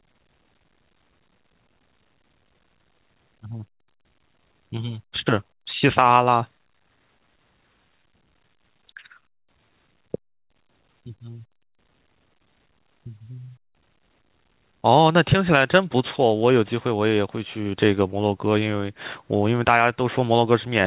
嗯哼，嗯哼，是西撒哈拉。嗯哼，嗯哼哦，那听起来真不错。我有机会我也会去这个摩洛哥，因为我因为大家都说摩洛哥是免